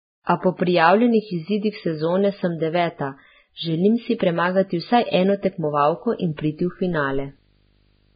A po prijavljenih izidih sezone sem deveta, želim si premagati vsaj eno tekmovalko in priti v finale.